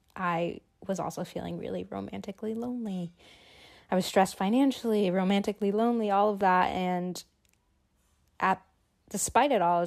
I was also feeling really romantically lonely. I was stressed financially, romantically lonely, all of that. And at despite it all, I was